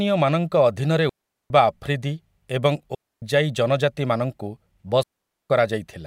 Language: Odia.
ରୋଶନୀୟମାନଙ୍କ ଅଧୀନରେ ଆଫ୍ରିଦି ଏବଂ ଓରାକ୍‌ଜାଇ ଜନଜାତିମାନଙ୍କୁ କରାଯାଇଥିଲା